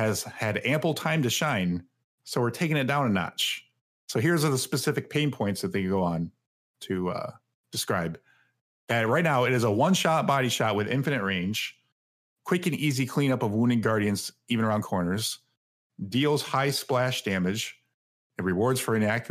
has had ample time to shine, so we're taking it down a notch. So here's the specific pain points that they go on to uh, describe. That right now it is a one-shot body shot with infinite range, quick and easy cleanup of wounded guardians even around corners, deals high splash damage, it rewards for